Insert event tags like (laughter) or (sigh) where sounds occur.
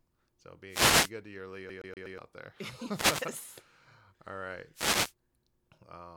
So be be good to your Leos out there. (laughs) yes. (laughs) All right. Um,